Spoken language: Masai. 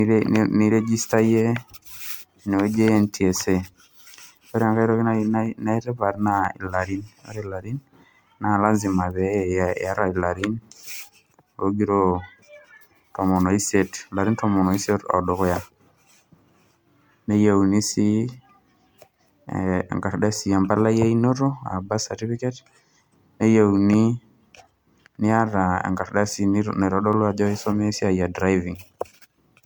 niregistarie ine wueji e NTSA. Ore naaji enkai toki e tipat nayouni naa ilarin, ore ilarin naa lazima ogiroo tomon o isiet o dukuya, neyiuni sii enkardasi empalai einoto aa birth certificate neyiouni niata sii enkardasi sii naitodolu ajo isomea esiai e driving'.